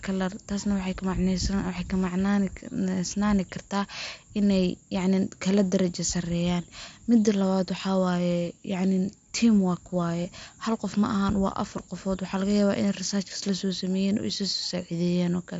kelar. Taasna wixii macnoysan wixii ka macnoysnan kartaa inay kaloo darajo sareeyaan. Midna loo aado xawaye, yaani team work waaye. Hal qof maahan waa afar qofood. Waxaa halka yaba in research lasu sameyan u soo saidiyen.